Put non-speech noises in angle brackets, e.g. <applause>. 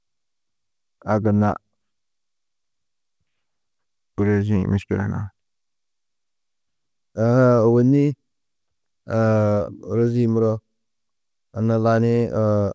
a gunna ôrozi-ĩ miškile hunã, aa ôwonni <hesitation> ôrozi-ĩ muro unda laniĩ <hesitation>